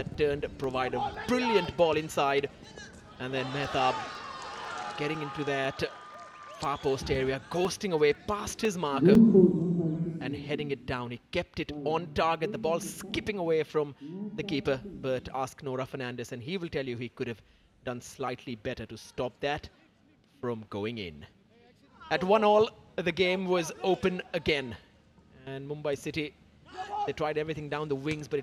that turned provide a brilliant ball inside, and then Mehtab getting into that far post area, ghosting away past his marker and heading it down. He kept it on target, the ball skipping away from the keeper. But ask Nora Fernandes, and he will tell you he could have done slightly better to stop that from going in. At one all, the game was open again. And Mumbai City, they tried everything down the wings, but